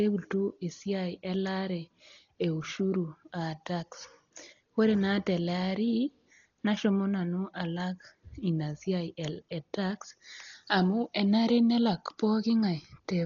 keutu esiai elaata e ushuru aa tax. Ore naa te ele ari, nashomo nanu alak ina siai e tax amu enare nelak pooking'ai te